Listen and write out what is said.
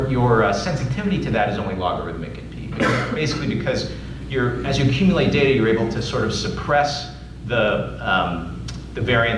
your uh, sensitivity to that is only logarithmic in p, Basically because you're, as you accumulate data, you're able to sort of suppress the, um, the variants